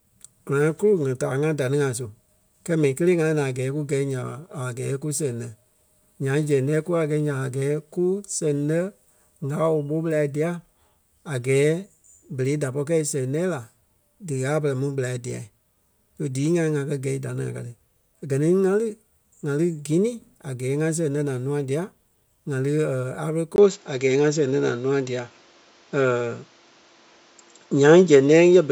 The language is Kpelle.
Grand Kru, ŋai taai ŋai ta ni ŋai su. Kɛɛ mɛni kelee ŋá li naa a gɛɛ kú gɛ̀i nya ɓa, a gɛɛ kú sɛŋ lɛ́. Nyaŋ zɛŋ lɛ́ɛ kukaa gɛi nya ɓa gɛɛ kú sɛŋ lɛ́ ŋâla-woo ɓo ɓela dia a gɛɛ berei da pɔri kɛi sɛŋ lɛ́ la dí Ɣâla pɛrɛ mu ɓela dia. So díi ŋai ŋa kɛ gɛi da ní ka ti. Gɛ ni ŋá lí ŋa lí Guinea a gɛɛ ŋa sɛŋ lɛ́ naa nûa dia. ŋa lí Ivory Coast a gɛɛ ŋá sɛŋ lɛ́ naa nûa dia. Nyaŋ zɛŋ lɛ́ɛ ŋí yɛ